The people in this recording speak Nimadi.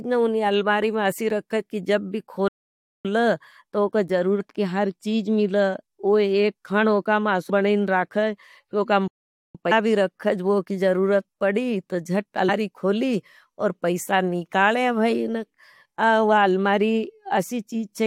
ना ऊनी अलमारी मा ऐसी रखत। की जब भी ओखा खोला जो ओखा जरूरत की हर चीज मिल। वो एक ख़ान मा ओखा ऐसी बनी राखे। क्यों काम पैसा भी रखे, जब वो की जरूरत पड़ी, तो जट अल्मारी खोली, और पैसा निकालें भाई न, वा अल्मारी असी चीज चे,